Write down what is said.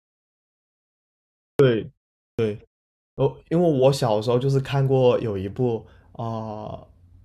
对，对，我因为我小时候就是看过有一部啊呃